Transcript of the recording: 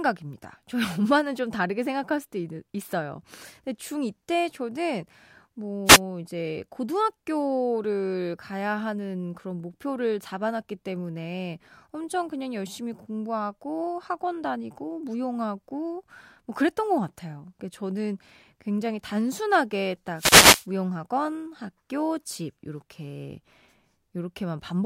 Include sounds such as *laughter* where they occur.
생각입니다. *laughs* 저희 엄마는 좀 다르게 생각할 수도 있, 어요 근데 중2 때 저는 뭐, 이제 고등학교를 가야 하는 그런 목표를 잡아놨기 때문에 엄청 그냥 열심히 공부하고 학원 다니고 무용하고 뭐 그랬던 것 같아요. 그러니까 저는 굉장히 단순하게 딱 무용학원, 학교, 집 이렇게 이렇게만